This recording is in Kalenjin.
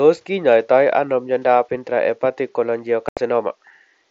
Tos kinyoitoi ano miondop intrahepatic cholangiocarcinoma